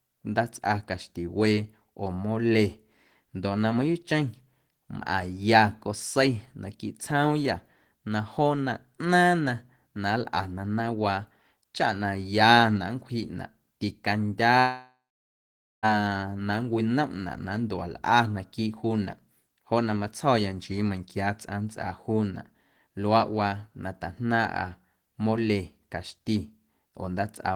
Ndaatsꞌa caxtiwee oo mole ndoꞌ na mayuuꞌcheⁿ mꞌaⁿya cosei naquiiꞌ tsjooyâ na joona ꞌnaaⁿna na nlꞌana naawaa chaꞌ na ya nncwjeiꞌnaꞌ, ticandyaꞌnaꞌ tjaꞌnaⁿ na nncwinomꞌnaꞌ na nndua lꞌa naquiiꞌ juunaꞌ joꞌ na matsjo̱ya nchii meiⁿnquia tsꞌaⁿ na nntsꞌaa juunaꞌ luaawaa na taꞌjnaaⁿꞌâ mole caxti oo ndaatsꞌawee.